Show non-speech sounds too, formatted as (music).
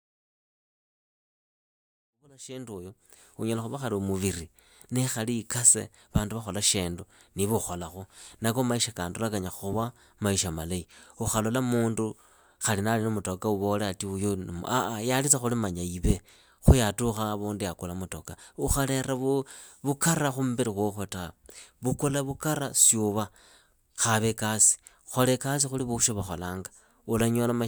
lala unyole khali ali na shindu ta. iwe uvula shinduuyu unyala khuva khali umuviri, nikhali ikase vandu vakhola shindu ukholakhu. Nako maisha kandola kanyaa khuva maisha malahi. Ukhalola mundu khali nali na mukoka uvole atiuyu (hesitation) ah. ye alitsa khuliiwe khu yatukha havundu yaakula mutoka. Ukhalera vukara khumbili kwokwo tawe, vukula vukara siuva. Khava ikasi, khola ikasi khuli voosho vakholanga. Ulanyola